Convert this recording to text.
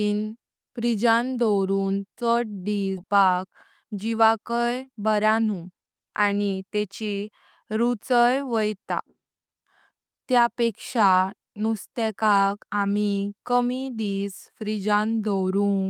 फ्रिजे दव्रून छड दिवस खाऊपाक जीवाकय बरा अनुभव न्हू आनि तेंची रूचाय वैता। त्या पेक्ष्या नुस्त्याक आमी कमी दिवस फ्रिजे दव्रूंग